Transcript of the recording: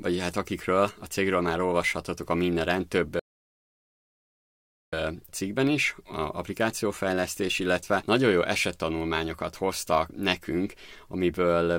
vagy hát akikről a cégről már olvashatotok a Minneren több cikkben is, a applikációfejlesztés, illetve nagyon jó esettanulmányokat hoztak nekünk, amiből